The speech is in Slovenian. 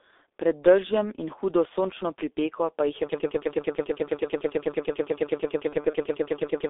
Pred dežjem in hudo sončno pripeko pa jih je segal